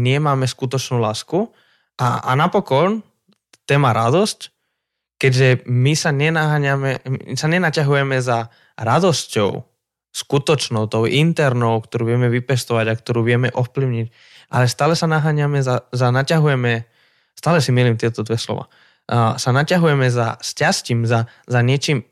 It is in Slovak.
nemáme skutočnú lásku a, a napokon téma radosť, keďže my sa, my sa nenaťahujeme za radosťou, skutočnou, tou internou, ktorú vieme vypestovať a ktorú vieme ovplyvniť, ale stále sa naháňame za, za naťahujeme, stále si milím tieto dve slova, uh, sa naťahujeme za šťastím, za, za niečím